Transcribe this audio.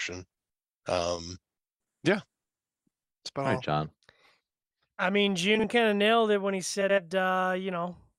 Um, yeah. It's about all right, all. John. I mean, June kind of nailed it when he said, uh, you know,